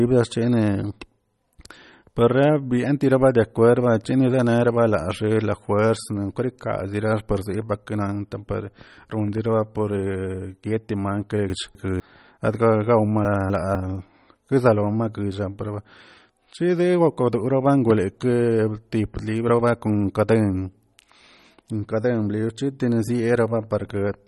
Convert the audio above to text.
chene perra bien parabitba deakwerba chinilerb laxe lajuers nokre kadira rondia parbue yikieti mankegech adgawmala kezalon makilla chede bakodono kwen bagora ke wtip libra bagon gaden- gaden chitini zieraa para guete